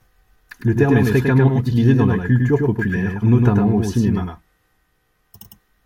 Le terme est fréquemment utilisé dans la culture populaire, notamment au cinéma.